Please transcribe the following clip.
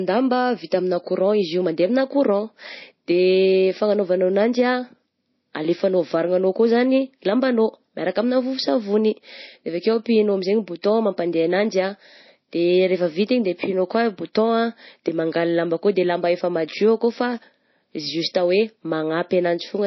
fanasan-damba vita amigna courant izy io, mandeha amigna courant, de fananaovanao ananjy ah alefanao avarignanao akao zany lambanao miaraka amigna vovo-savony, de avy akeo pihinao amin'izay boutton mampandeha ananjy ah, de rehefa vita igny e pihinao koa boutton ah de mangala lamba koa, de lamba efa madio akao fa justa hoe manapy ananjy foagna